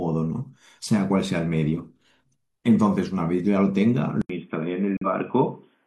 modo, ¿no? Sea cual sea el medio. Entonces, una vez ya lo tenga, lo instalaré en el barco